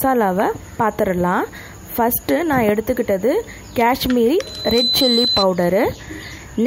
மசாலாவை பார்த்துடலாம் ஃபஸ்ட்டு நான் எடுத்துக்கிட்டது காஷ்மீரி ரெட் சில்லி பவுடரு